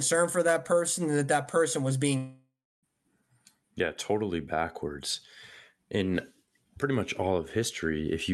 concern for that person and that that person was being Yeah, totally backwards. In pretty much all of history, if